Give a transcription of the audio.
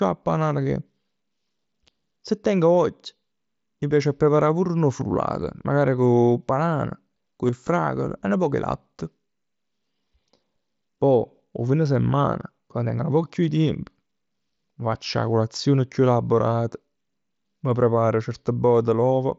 'a banana che, se tengo voglia m' piace a preparà pur nu frullat. Magari cu 'a banan, cu 'e fragol e nu poc 'e latt. Pò 'o fine semman quann teng nu poc chiù 'e tiemp, m' facc 'na colazion chiù elaborata. M' prepar certe vot l'ova,